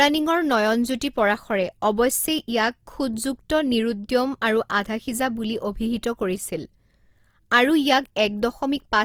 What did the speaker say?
নাওৰানিঙৰ নয়ন জ্যোতি পৰাশৰে অৱশ্যে ইয়াক খুঁতযুক্ত নিৰুদ্যম আৰু আধাসিজা বুলি অভিহিত কৰিছিল আৰু ইয়াক এক দশমিক